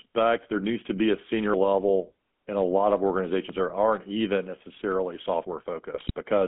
suspect there needs to be a senior level in a lot of organizations that aren't even necessarily software focused because